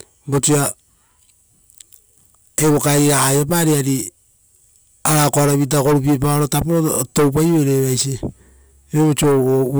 vosa evo kaer-kaer-kaeri raga aiopari ari, arako ara vii groupie ta toupaivere evaisi. Viapau oiso uvai